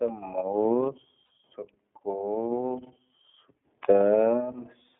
ⵜⵣⴰⵎoⵙ. ⵙⴰⴽoⵙ. ⵙⵓⵜⴰⵎ.